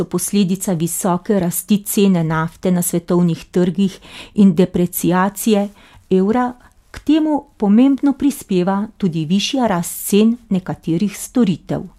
posledica visoke rasti cene nafte na svetovnih trgih in depreciacije evra, k temu pomembno prispeva tudi višja rast cen nekaterih storitev.